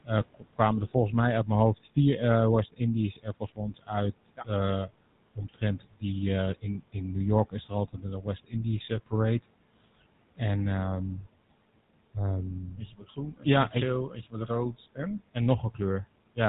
Eh, kwamen er volgens mij uit mijn hoofd vier eh, West Indies Air Force Ones uit. Eh, omtrent die in, in New York is er altijd een West Indies Parade. En. Um, eentje met groen, eentje ja, met geel, eentje met rood en. En nog een kleur.